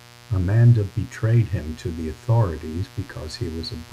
Amanda betrayed him to the authorities because he was a